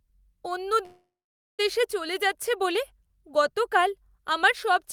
অন্য দেশে চলে যাচ্ছে বলে গতকাল আমার সবচেয়ে